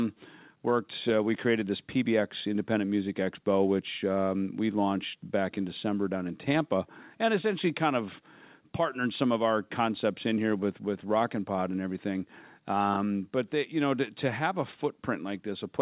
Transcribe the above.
worked, uh, we created this PBX Independent Music Expo, which um, we launched back in December down in Tampa, and essentially kind of partnered some of our concepts in here with with Rock and Pod and everything. Um, but they, you know, to, to, have a footprint like this, a